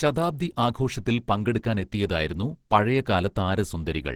ശതാബ്ദി ആഘോഷത്തിൽ പങ്കെടുക്കാൻ എത്തിയതായിരുന്നു പഴയകാല താരസുന്ദരികൾ